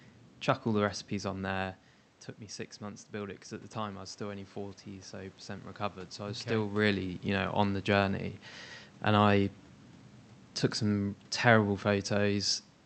chuck all the recipes on there. It took me six months to build it because at the time I was still only forty so percent recovered, so I was okay. still really you know on the journey, and I took some terrible photos,